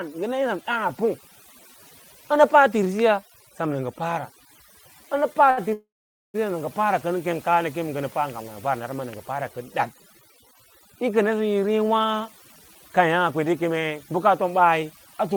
ngə nay sam nə dǎǎn pô, ənə pa tirisiya sam nə ngə pa̱ꞌara, ənə paa tirisiya sam, nə ngə paꞌara keng kaa nə ngə paꞌa ngə kem ngə nə paꞌara hən ɗad yi kənasə yi něě wâ keẽyâ kwende yi kemei bəka tomba waã a